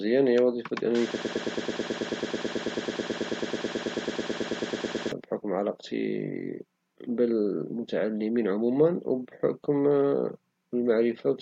مزيان هي الوظيفة ديال بحكم علاقتي بالمتعلمين قليلا او بحكم المعرفة